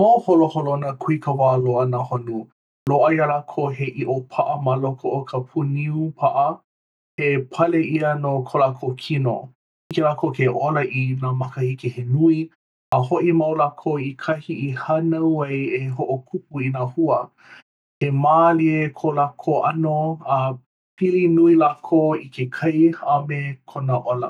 mau holoholona kūikawā loa nā honu. Loaʻa iā lākou he ʻiʻo paʻa ma loko o ka pūniu paʻa he pale ia no ko lākou kino. Hiki iā lākou ke ola i nā makahiki he nui, a hoʻi mau lākou i kahi i hānau ai e hoʻokupu i nā hua. He mālie ko lākou ʻano, a pili nui lākou i ke kai a me kona ola.